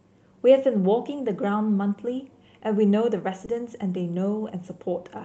we have walking the ground monthly and we know the residents and they know and support